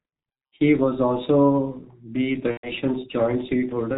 He was also be the nation's joint seat-holder,